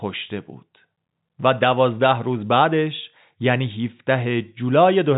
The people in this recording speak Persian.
کشته بود و 12 روز بعدش یعنی 17 جولای